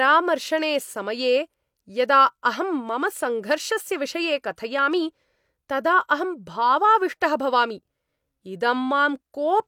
परामर्शने समये यदा अहं मम सङ्घर्षस्य विषये कथयामि तदा अहं भावाविष्टः भवामि। इदं मां कोपयति।